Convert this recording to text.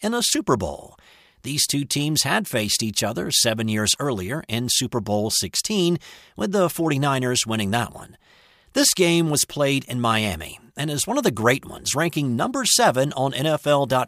in a Super Bowl. These two teams had faced each other seven years earlier in Super Bowl 16, with the 49ers winning that one. This game was played in Miami, and is one of the great ones, ranking number seven on NFL.com's